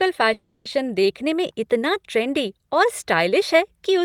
fashion देखने में इतना ट्रेंडी और स्टाइलिश है कि